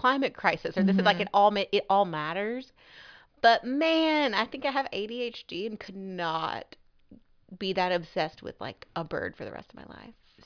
climate crisis or this mm-hmm. is like mm-hmm. it all it all matters. But man, I think I have ADHD and could not be that obsessed with like a bird for the rest of my life.